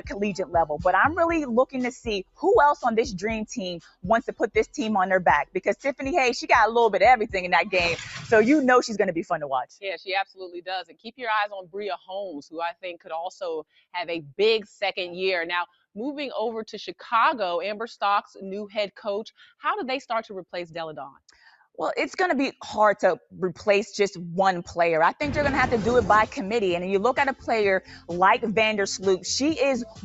collegiate level. But I'm really looking to see who else on this dream team wants to put this team on their back because Tiffany Hayes, she got a little bit of everything in that game. So you know she's going to be fun to watch. Yeah, she absolutely does. And keep your eyes on Bria Holmes, who I think could also have a big second year year. Now, moving over to Chicago, Amber Stocks new head coach, how did they start to replace Delle Donne? Well, it's going to be hard to replace just one player. I think they're going to have to do it by committee. And you look at a player like Vandersloot, she is